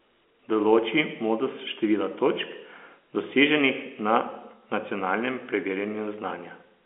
Določi modus števila točk, doseženih na nacionalnem preverjanju znanja.